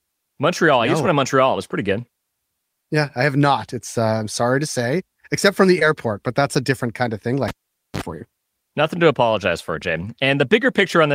Montreal. No. I used one in Montreal. It was pretty good. Yeah, I have not. It's uh, I'm sorry to say, except from the airport, but that's a different kind of thing. Like for you. Nothing to apologize for, Jay. And the bigger picture on the